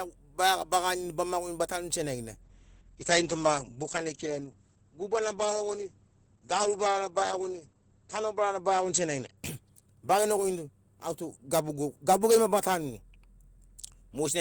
baḡanini, bamaḡurini, batanuni senaḡina ḡita initoma buka na ikiraḡiani, guba na barovoni, daḡarubara na baiaḡoni, tanobara na baiaḡoni senaḡina baḡenoḡoini, au tu gabugu gabuguai mo batanuni. Moḡesina